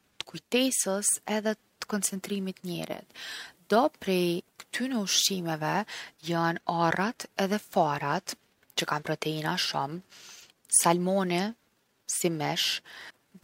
t’kujtesës edhe t’koncetrimit t’njerit. Do prej ktyne ushqimeve jon arrat edhe farat që kan proteina shumë. Salmoni si mish.